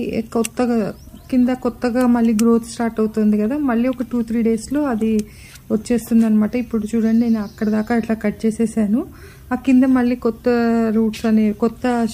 కొత్తగా కింద కొత్తగా మళ్ళీ గ్రోత్ స్టార్ట్ అవుతుంది కదా మళ్ళీ ఒక టూ త్రీ డేస్లో అది వచ్చేస్తుంది అనమాట ఇప్పుడు చూడండి నేను అక్కడ దాకా అట్లా కట్ చేసేసాను ఆ కింద మళ్ళీ కొత్త రూట్స్ అనేవి కొత్త